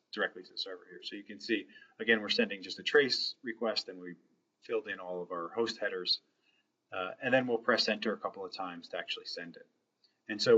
directly to the server here. So you can see, again, we're sending just a trace request and we filled in all of our host headers. Uh, and then we'll press enter a couple of times to actually send it. And so